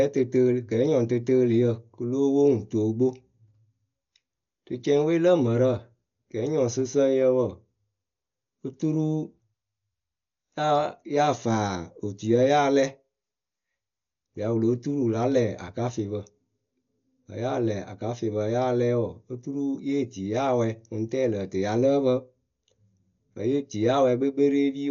Kɛɛtɨtɨɨ Kɛɛnyɔŋtɨtɨɨlɨyǝ kɨ lóo pwo ŋwɨ tuokpo. Rɨ cɛŋwe lǝ mǝrǝ. kɛɛnyɔŋsɨsǝŋyǝ wɔɔ oturuu. Yáa, ya fa otuyǝ ya lɛ, wɨ ya wɨ lóo tuuru la lɛ akafɩpǝ Vǝ́ ya lɛ akafɩpǝ ya lɛ wɔɔ, oturu ye tii ya wɛɛ, ŋʊŋtɛɛ lǝǝ tɨ ya lǝ́ǝ pǝ. Vǝ́ ye tii ya wɛɛ kpekpereepi